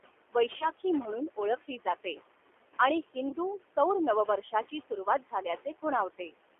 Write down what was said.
वैशाखी म्हणून ओळखली जाते आणि हिंदू सौर नववर्षाची सुरुवात झाल्याचे खुणावते.